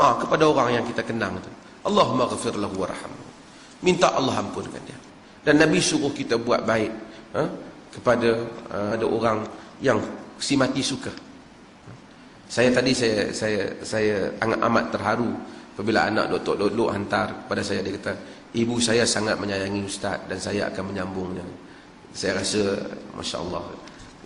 kepada orang yang kita kenang tu Allahumma ghafir lahu warhamhu minta Allah ampunkan dia dan nabi suruh kita buat baik ha? kepada uh, kepada orang yang si mati suka saya tadi saya saya saya amat terharu Apabila anak doktor Lodlo hantar kepada saya Dia kata, ibu saya sangat menyayangi ustaz Dan saya akan menyambungnya Saya rasa, Masya Allah